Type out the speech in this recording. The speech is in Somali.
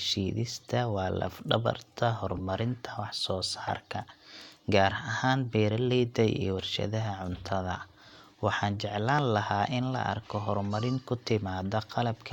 shiidista waa laf-dhabarta horumarinta wax-soo-saarka, gaar ahaan beeralayda iyo warshadaha cuntada. Waxaan jeclaan lahaa in la arko horumarin ku timaada qalabka